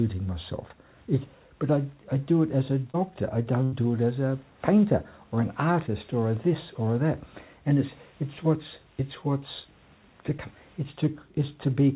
deluding myself. It's, but I, I do it as a doctor. I don't do it as a painter or an artist or a this or a that. And it's, it's what's, it's what's to come. It's to, it's to be